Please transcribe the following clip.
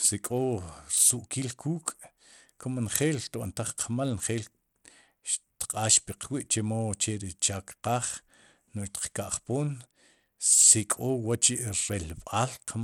si k'o rsu'kiil k'uuk' kum njeel xtb'antaj qmal njel xtq'aax puq wi', chemo chi ri chaak qaaj, mu xtka'jpoom si k'o wa'chi'reelb'aal